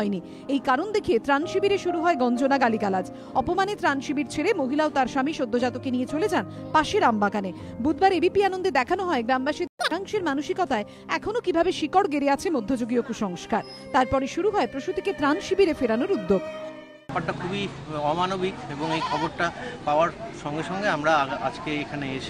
হয়নি এই কারণ দেখিয়ে ত্রাণ শিবিরে শুরু হয় গঞ্জনা গালিগালাজ অপমানে ত্রাণ শিবির ছেড়ে মহিলাও তার স্বামী সদ্যজাতকে নিয়ে চলে যান পাশের আমবাগানে বুধবার এবিপি আনন্দে দেখানো হয় গ্রামবাসীদের একাংশের মানসিকতায় এখনও কিভাবে শিকড় গেড়ে আছে মধ্যযুগীয় কুসংস্কার পরিবার তারপরে শুরু হয় প্রসূতিকে ত্রাণ শিবিরে ফেরানোর উদ্যোগ ব্যাপারটা খুবই অমানবিক এবং এই খবরটা পাওয়ার সঙ্গে সঙ্গে আমরা আজকে এখানে এসে